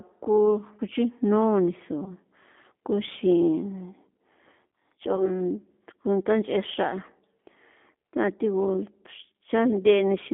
ku guchijno nisu kuxin nch'on ku ndach'e xra nda thi gu cha nthe nixina